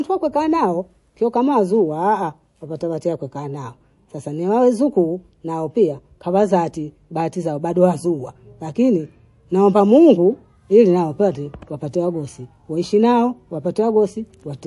ntu wa kukaa nao, kio kama wazuura wapata watu wa kukaa nao, sasa ninao wazukuu nao pia tawazati, bahati zao bado wazuua lakini naomba Mungu ili nao kwati wapate wagosi, waishi nao, wapate wagosi